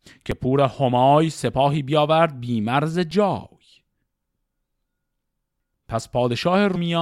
که پور همای سپاهی بیاورد بیمرز جای پس پادشاه رومیان